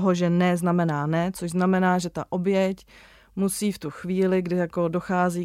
že ne znamená ne, což znamená, že ta oběť musí v tu chvíli, kdy jako dochází